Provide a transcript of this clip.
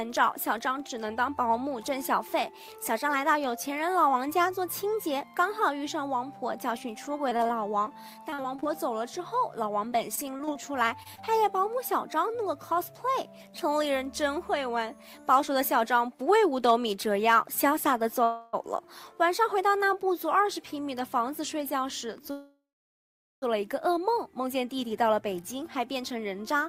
找，小张只能当保姆挣小费。小张来到有钱人老王家做清洁，刚好遇上王婆教训出轨的老王。但王婆走了之后，老王本性露出来，还给保姆小张弄个 cosplay。城里人真会玩，保守的小张不为五斗米折腰，潇洒的走。晚上回到那不足二十平米的房子睡觉时，做了一个噩梦，梦见弟弟到了北京，还变成人渣，